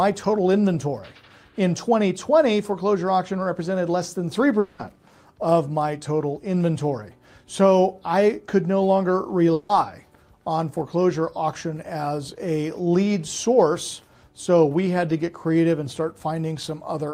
my total inventory. In 2020, foreclosure auction represented less than 3% of my total inventory. So I could no longer rely on foreclosure auction as a lead source. So we had to get creative and start finding some other